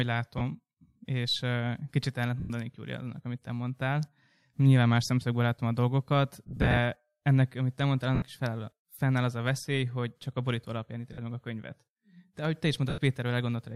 látom, és kicsit ellent mondani Curialnak, amit te mondtál, nyilván más szemszögből látom a dolgokat, de ennek, amit te mondtál, annak is fel, fennáll az a veszély, hogy csak a borító alapján ítéled meg a könyvet. De ahogy te is mondtad, Péterről elgondoltál egy